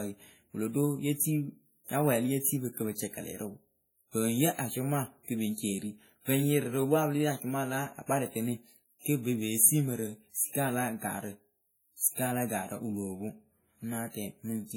we wɨ lo do le tii pɨ ya wɛɛlɩ le tii pɨ kɨ pɨ cɛkɛlɛ rǝ wɨ pɨŋ yee acʊma kɨ pɨ ŋ ci eri bɨɓ yirɩ rɨ epɨ we ya pɨ lée yee acʊma la akparɨtɨnɨyǝ kɨ pɨ pee siimɨ rɨ sɩkaa la gaarǝ sɩkaa la gaarǝ wɨ loo poŋ náa mɨŋ tii